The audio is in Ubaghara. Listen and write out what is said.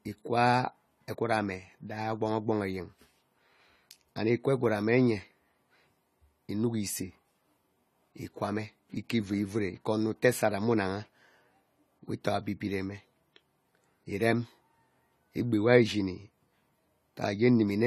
ikwa egwet ramerai ogboho ogboho eyen and ikwua egwet amenye inuk isee ikwame ike ivuu vume ike ono ute sara unaha we itoo abibire mame iven egbe wari ishini tarajen inimi nne